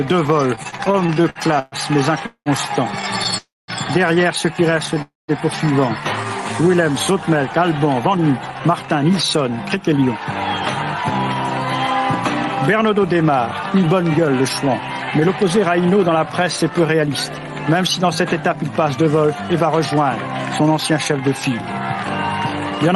deux vols, hommes de classe mais inconstants. Derrière ce qui reste des poursuivants, Willem, Sotmelk, Alban, Van Nuit, Martin, Nilsson, Lyon. Bernardo démarre, une bonne gueule le chouan, mais l'opposé à dans la presse est peu réaliste, même si dans cette étape il passe deux vols et va rejoindre son ancien chef de file. Bien